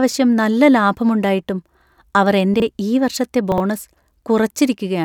നല്ല ലാഭമുണ്ടായിട്ടും അവർ എൻ്റെ ഈ വർഷത്തെ ബോണസ് കുറച്ചിരിക്കുകയാണ്.